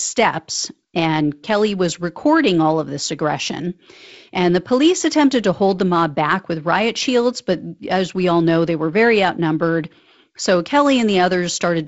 steps and Kelley was recording all of this aggression. And the police attempted to hold the mob back with riot shields, but as we all know, they were very outnumbered. So Kelley and the others started